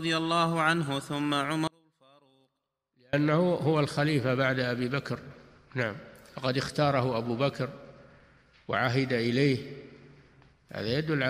الله عنه ثم عمر لأنه هو الخليفة بعد أبي بكر نعم فقد اختاره أبو بكر وعهد إليه هذا يدل